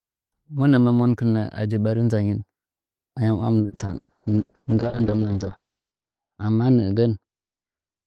monɚ monkɨn nɚ a di ɓari nzayin ayam wamna tan ngga wamna nza adma nɚgɚn